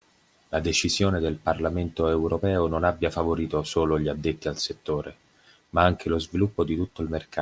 La decisione del Parlamento Europeo non abbia favorito solo gli addetti al settore, ma anche lo sviluppo di tutto il mercato.